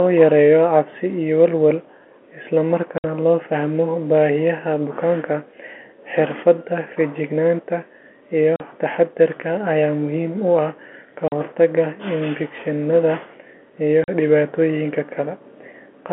loo yareeyo cabsi iyo walwal, isla markaana loo fahmo baahiyaha bukaanka. Xirfadda feejignaanta iyo taxaddarka ayaa muhiim u ah ka hortagga infekshannada iyo dhibaatooyinka kale.